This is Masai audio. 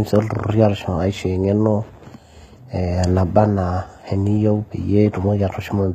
sii ilturruri aishoo eng'eno eh, enaba enaa eniyieu peyie itumoki atushuma